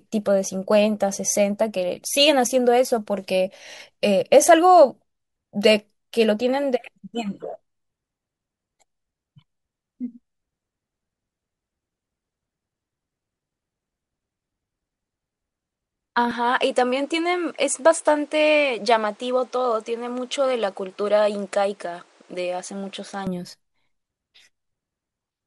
tipo de 50, 60 que siguen haciendo eso porque eh, es algo de que lo tienen de... nacimiento. Ajá, y también tienen, es bastante llamativo todo, tiene mucho de la cultura incaica de hace muchos años.